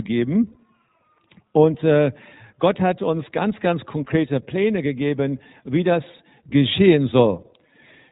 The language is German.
abzugeben. Und äh, Gott hat uns ganz, ganz konkrete Pläne gegeben, wie das geschehen soll.